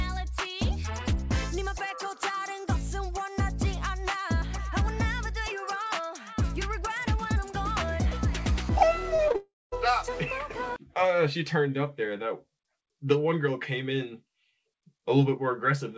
uh, she turned up there. That the one girl came in a little bit more aggressive